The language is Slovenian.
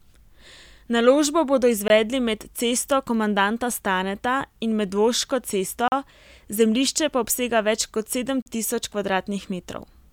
Naložbo bodo izvedli med Cesto komandanta Staneta in Medvoško cesto, zemljišče pa obsega več kot sedem tisoč kvadratnih metrov.